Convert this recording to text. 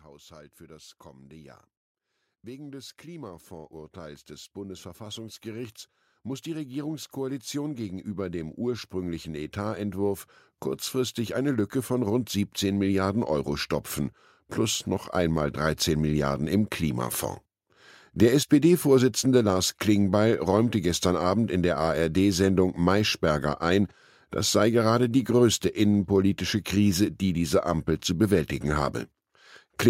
Behelfshaushalt für das kommende Jahr. Wegen des Klimafondsurteils des Bundesverfassungsgerichts muss die Regierungskoalition gegenüber dem ursprünglichen Etatentwurf kurzfristig eine Lücke von rund 17 Milliarden Euro stopfen, plus noch einmal 13 Milliarden im Klimafonds. Der SPD-Vorsitzende Lars Klingbeil räumte gestern Abend in der ARD-Sendung Maischberger ein, das sei gerade die größte innenpolitische Krise, die diese Ampel zu bewältigen habe.